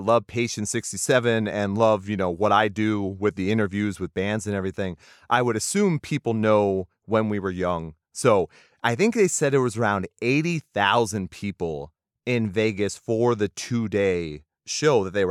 love Patient 67 and love, you know, what I do with the interviews with bands and everything, I would assume people know when we were young so I think they said it was around 80,000 people in Vegas for the two day show that they were